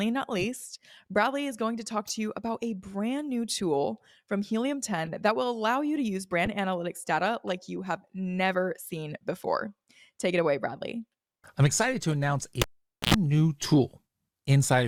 not least, Bradley is going to talk to you about a brand new tool from Helium 10 that will allow you to use brand analytics data like you have never seen before. Take it away, Bradley. I'm excited to announce a new tool inside